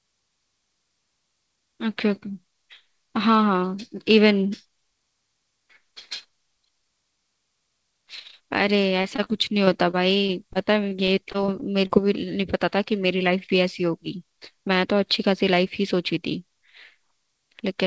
okay okay हाँ हाँ even अरे ऐसा कुछ नहीं होता भाई पता है ये तो मेरे को भी नहीं पता था कि मेरी लाइफ भी ऐसी होगी मैं तो अच्छी खासी लाइफ ही सोची थी लेकिन